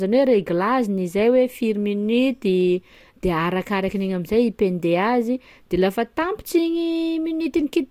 hoe reglageny izay hoe firy minuty de arakarakin'igny am'izay ipende azy de lafa tampitsy igny minuty